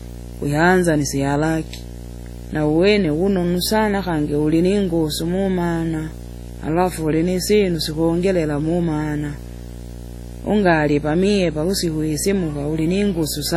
wihanza nisyalaki, nauwene wononu sana kangi uliningusu mumana. Alafu ulinisimu sikongelela mumana, ungalye pamie puvusiku isimu kauliningusu